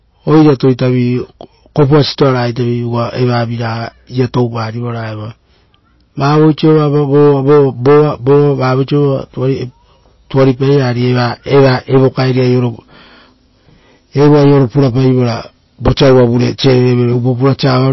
Oirato iata vi kopuasi toagara ita vi vigoaa evavi raga ita touparivora evoa. Vavoisova tuari pairara pairara ari eva, evo kaeri, evo aioro pura pairora, vosa uvavure avavere, upopurasa avarovere